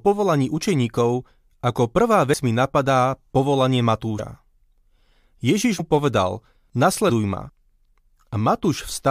povolaní učeníkov, ako prvá vec mi napadá povolanie Matúša. Ježiš mu povedal, nasleduj ma. A Matúš